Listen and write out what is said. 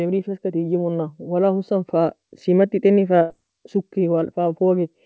ademree fa eska teagmona husan sematiy teni fa foga sokie